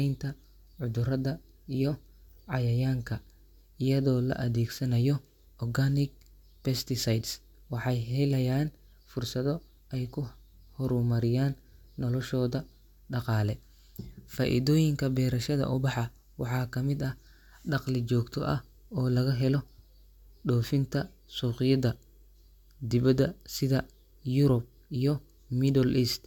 mareenta cudurada iyo cayayaanka, iyado la adeegsanaayo organic pesticides waxeey helayaan fursada aay ku hor mariyaan noloshooda daqaale, faidoyinka beerashada ubaxa waxa kamid ah daqli joogto ah oo laga helo dofinta suqyada dibada sida Europe iyo middle East